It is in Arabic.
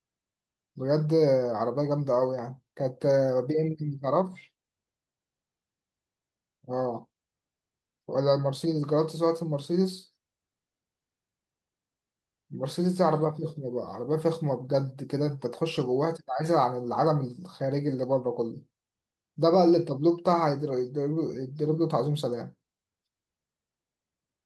بجد عربية جامدة أوي يعني كانت بي ام دي متعرفش اه ولا المرسيدس جربت سواقة المرسيدس المرسيدس دي عربية فخمة بقى عربية فخمة بجد كده انت تخش جواها تتعزل عن العالم الخارجي اللي بره كله ده بقى اللي التابلو بتاعها يضرب يضرب- يضرب له تعظيم سلام